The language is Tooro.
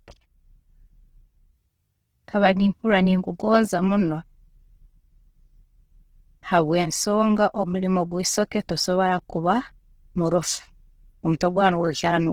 nkaba nimpuurra niingugonza muno habwensonga omurimo gwisoke tosobola kuba murofu, omutwe gwaawe nigwiikara